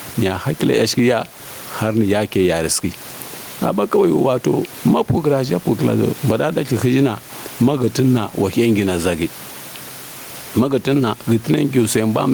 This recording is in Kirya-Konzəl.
nə ya hakəllo yashəgho ya har nə yaləya rə səghə ha’ɓa kawai yu wato ma puəghə rəʒhi puəghətrəllo mbwa dodathləa həʒhi na ma hotəna wa hyə ngi na ʒh həghə ma hətəna hətənə ngi swai nbwa